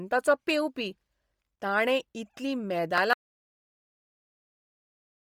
आकांताचो पेंवपी. ताणें इतलीं मेदालां